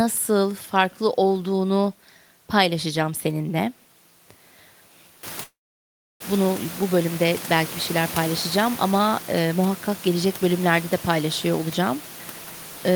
nasıl farklı olduğunu paylaşacağım seninle. Bunu bu bölümde belki bir şeyler paylaşacağım ama e, muhakkak gelecek bölümlerde de paylaşıyor olacağım.